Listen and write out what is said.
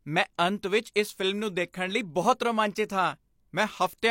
ਮੈਂ ਅੰਤ ਵਿੱਚ ਇਸ ਫ਼ਿਲਮ ਨੂੰ ਦੇਖਣ ਲਈ ਬਹੁਤ ਰੋਮਾਂਚਿਤ ਹਾਂ! ਮੈਂ ਹਫ਼ਤਿਆਂ